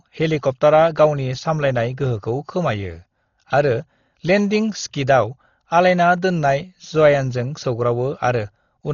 हेलिकप्तारा गावनि सामलायनाय गोहोखौ खोमायो आरो लेन्दिं स्किदआव आलायना दोन्नाय जयानजों सौग्रावो आरो